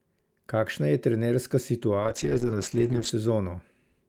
Kakšna je trenerska situacija za naslednjo sezono?